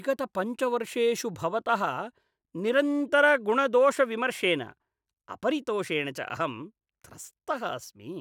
विगतपञ्चवर्षेषु भवतः निरन्तरगुणदोषविमर्शेन, अपरितोषेण च अहं त्रस्तः अस्मि।